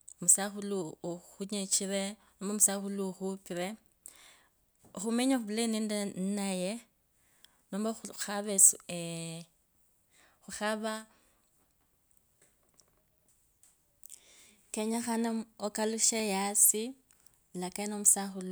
masakhulu ukhunyachire nomba musakhulu ukhupire, khumenya vulayi ninaye nomba khukhava eeh. Khukhava kenyakhane okalushe yasiolakaye nomusakhulu